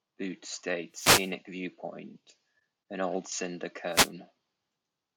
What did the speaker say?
Butte State Scenic Viewpoint, an old cinder cone.